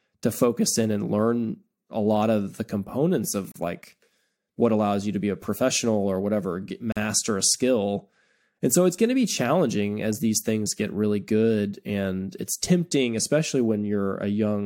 to focus in and learn a lot of the components of like what allows you to be a professional or whatever, master a skill. And so it's going to be challenging as these things get really good and it's tempting especially when you're a young